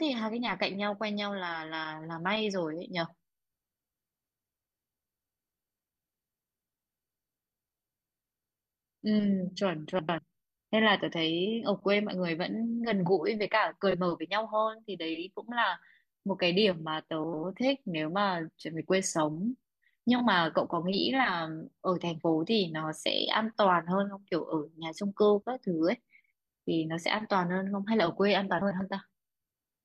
thì hai cái nhà cạnh nhau quen nhau là là là may rồi ấy nhở ừ, chuẩn chuẩn nên là tôi thấy ở quê mọi người vẫn gần gũi với cả cười mở với nhau hơn thì đấy cũng là một cái điểm mà tớ thích nếu mà chuyển về quê sống nhưng mà cậu có nghĩ là ở thành phố thì nó sẽ an toàn hơn không kiểu ở nhà chung cư các thứ ấy thì nó sẽ an toàn hơn không hay là ở quê an toàn hơn ta